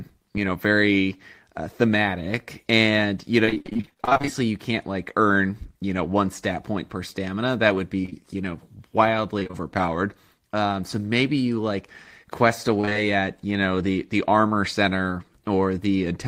you know very uh, thematic and you know you, obviously you can't like earn you know one stat point per stamina that would be you know wildly overpowered. Um, so maybe you like quest away at you know the the armor center or the